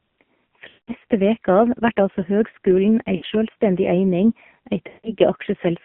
Frå neste veke av vert altså høgskulen sjølvstendig eining, eit eige aksjeselskap